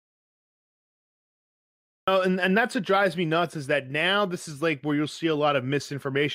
know, and, and that's what drives me nuts is that now this is like where you'll see a lot of misinformation.